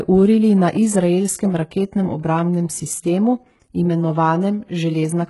urili na izraelskem raketnem obrambnem sistemu, imenovanem Železna